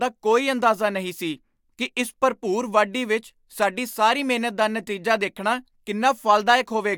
ਦਾ ਕੋਈ ਅੰਦਾਜ਼ਾ ਨਹੀਂ ਸੀ ਕਿ ਇਸ ਭਰਪੂਰ ਵਾਢੀ ਵਿਚ ਸਾਡੀ ਸਾਰੀ ਮਿਹਨਤ ਦਾ ਨਤੀਜਾ ਦੇਖਣਾ ਕਿੰਨਾ ਫਲਦਾਇਕ ਹੋਵੇਗਾ।